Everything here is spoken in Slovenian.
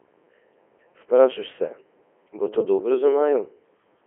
Vprašaš se, bo to dobro za naju?